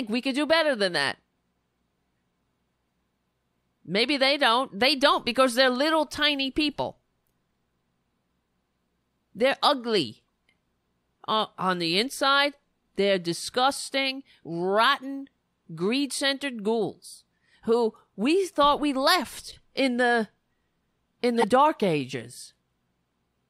we could do better than that. Maybe they don't. They don't because they're little tiny people. They're ugly uh, on the inside, they're disgusting, rotten, greed centered ghouls who we thought we left in the in the dark ages